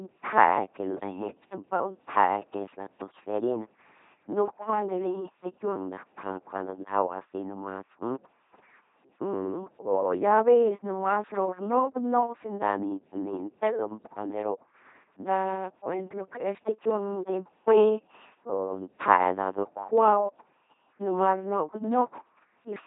ntjee lejep ti mpau njee que es la tosfereina ndu njuande lai stakiuang nda pa lanjau asi nomas ju o ya veces nomas por rnu ganu si nda ni ntiip njuande ru nda kuent lo que es stakiuang de mpe u nje ru nduk juau noma rnu ganu